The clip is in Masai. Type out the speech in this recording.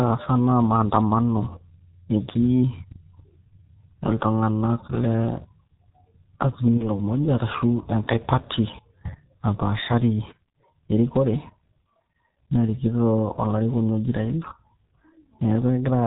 aasa naa maandamano etii iltung'anaka le azimio la umoja arashu enkae party napaashari erikore narikito olarikoni oji Raila neeku ekegira